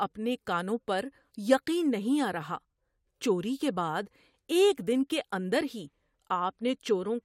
اپنے کانوں پر یقین نہیں آ رہا۔ چوری کے بعد ایک دن کے اندر ہی آپ نے چوروں